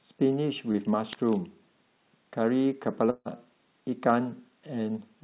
spinach with Mushroom Kari Kepala Ikan and